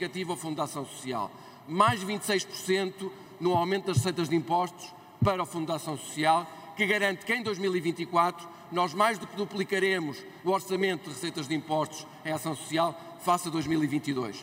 a Fundação Social. Mais 26% no aumento das receitas de impostos para a Fundação Social, que garante que em 2024 nós mais do que duplicaremos o orçamento de receitas de impostos em ação social face a 2022.